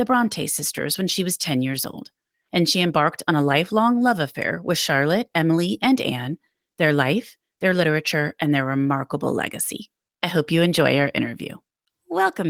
Bronte sisters when she was 10 years old, and she embarked on a lifelong love affair with Charlotte, Emily, and Anne, their life, their literature, and their remarkable legacy. I hope you enjoy our interview. Welcome,